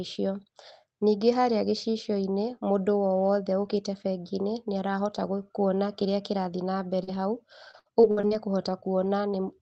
icio. Ningĩ harĩa gĩcicio-inĩ mũndũ owothe ũkĩta bengi-inĩ nĩarahota kwona kĩrĩa kĩrathiĩ nambere hau, ũguo nĩekũhota kwona nĩ